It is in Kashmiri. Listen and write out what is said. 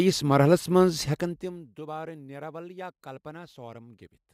بیٛکِس مرحلَس منٛز ہٮ۪کَن تِمۍ دُوبارٕ نیراول یا کلپناسوارم گٮ۪وِتھ۔